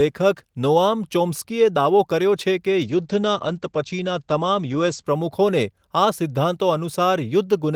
લેખક, નોઆમ ચોમ્સ્કીએ દાવો કર્યો છે કે યુદ્ધના અંત પછીના તમામ યુએસ પ્રમુખોને આ સિદ્ધાંતો અનુસાર યુદ્ધ